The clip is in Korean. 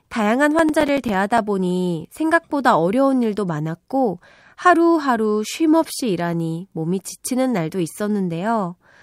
다양한 환자를 대하다 보니 생각보다 어려운 일도 많았고 하루하루 쉼 없이 일하니 몸이 지치는 날도 있었는데요.